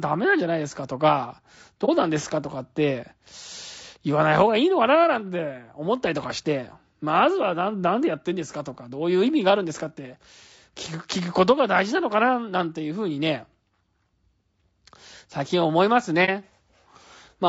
ダメなんじゃないですかとか、どうなんですかとかって、言わない方がいいのかななんて思ったりとかして、まずはな、んでやってんですかとか、どういう意味があるんですかって聞く、聞くことが大事なのかななんていうふうにね、最近思いますね。ま